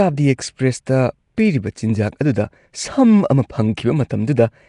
ꯁꯥꯇꯥꯕꯗꯤ ꯑꯦꯛꯁꯄ꯭ꯔꯦꯁꯇ ꯄꯤꯔꯤꯕ ꯆꯤꯟꯖꯥꯛ ꯑꯗꯨꯗ ꯁꯝ ꯑꯃ ꯐꯪꯈꯤꯕ ꯃꯇꯝꯗꯨꯗ